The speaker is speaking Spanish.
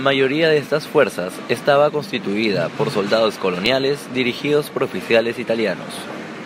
mayoría de estas fuerzas estaba constituida por soldados coloniales dirigidos por oficiales italianos.